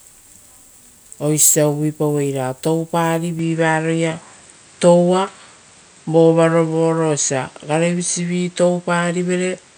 oisio uvuipaviei ra toupape vigei vararoia touara vova rovo oro osia garevisivi toupapere